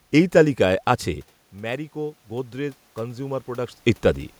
এই তালিকায় আছে ম্যারিকো, গোদরেজ, কনজ্যুমার প্রোডাক্টস ইত্যাদি